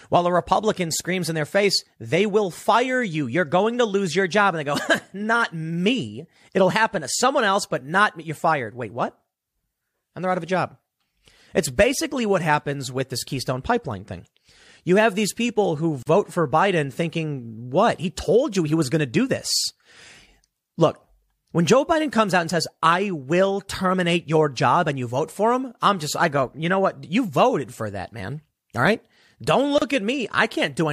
While a Republican screams in their face, they will fire you. You're going to lose your job. And they go, not me. It'll happen to someone else, but not me. You're fired. Wait, what? And they're out of a job. It's basically what happens with this Keystone Pipeline thing. You have these people who vote for Biden thinking, what? He told you he was going to do this. Look, when Joe Biden comes out and says, I will terminate your job and you vote for him, I'm just, I go, you know what? You voted for that, man. All right. Don't look at me. I can't do